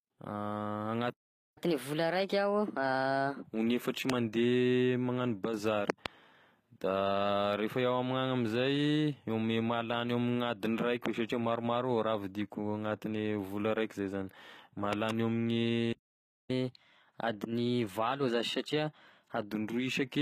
Agnatine vola raiky iaho, onefatry mandeha magnano bazary, da ref iaho amignagny mizay mety mahalany eo amin'ny adiny raika eo satria maromaro avao e raha vidiko agnatine vola raiky zay zany mahalany eo ame adiny valo satria adiny roy isaky